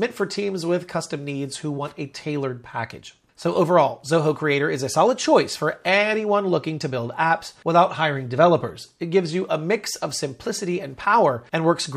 meant for teams with custom needs who want a tailored package. So overall, Zoho Creator is a solid choice for anyone looking to build apps without hiring developers. It gives you a mix of simplicity and power and works